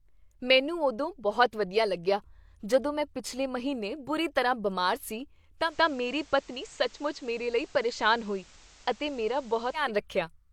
ਮੈਨੂੰ ਉਦੋਂ ਬਹੁਤ ਵਧੀਆ ਲੱਗਿਆ ਜਦੋਂ ਮੈਂ ਪਿਛਲੇ ਮਹੀਨੇ ਬੁਰੀ ਤਰ੍ਹਾਂ ਬਿਮਾਰ ਸੀ ਤਾਂ ਮੇਰੀ ਪਤਨੀ ਸੱਚਮੁੱਚ ਮੇਰੇ ਲਈ ਪਰੇਸ਼ਾਨ ਹੋਈ ਅਤੇ ਮੇਰਾ ਬਹੁਤ ਧਿਆਨ ਰੱਖਿਆ।